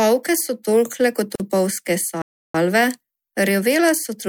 Pavke so tolkle kot topovske salve, rjovela so